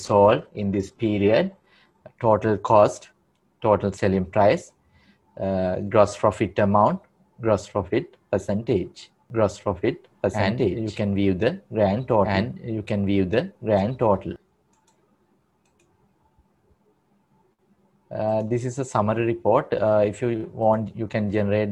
sold in this period, total cost, total selling price, uh, gross profit amount, gross profit percentage. And you can view the grand total. Uh, this is a summary report. Uh, if you want, you can generate